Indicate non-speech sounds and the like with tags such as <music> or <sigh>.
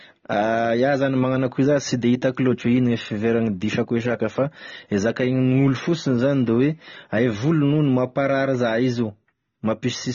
<hesitation> Ia zany magnano akoa iza sy de hitako loatry hoe ino gny fiheveragna diso akoe saka fa zakainign' olo fosiny zany da hoe ae volony ony mamparary za izy io, mampisy